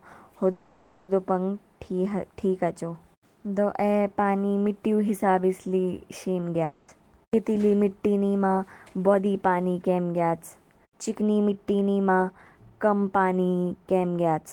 होदो पंग ठीक हाचो। दो ए पानी मिट्टी ऊ हिसाब इस ली शेम ग्याच, रेतीली मिट्टी नीमा बोधि पानी केम ग्याच, चिकनी मिट्टी नीमा कम पानी केम ग्याच।